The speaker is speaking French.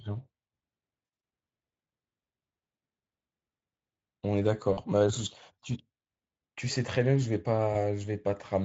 vrai, hein. On est d'accord. Bah, je- tu, tu sais très bien que je vais pas, je vais pas te